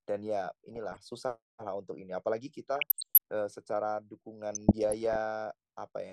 dan ya inilah susah lah untuk ini. Apalagi kita eh, secara dukungan biaya apa yang